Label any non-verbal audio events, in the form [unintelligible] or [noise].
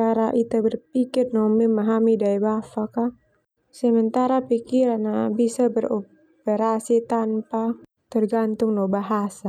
cara ita berpikir no memahami daebafak ka. Sementara pikiran bisa [unintelligible] tanpa bergantung no bahasa.